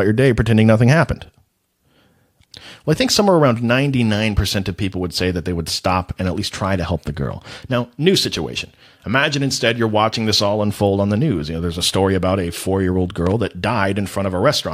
your day pretending nothing happened? Well, I think somewhere around 99% of people would say that they would stop and at least try to help the girl. Now, new situation. Imagine instead you're watching this all unfold on the news. You know, there's a story about a four year old girl that died in front of a restaurant,